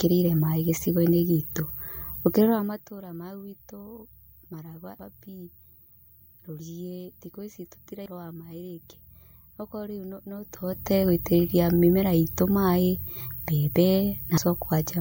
maaĩ gĩcio-inĩ gĩtũ. Ũngĩrora matũũra ma gwitũ; Maragwa B, Rũrie, thikũ ici tũtiraina ũhoro wa maaĩ rĩngĩ. Ũgakora rĩu no tũhote gũitĩrĩria mĩmera itũ maaĩ, mbembe, mboco kwanja.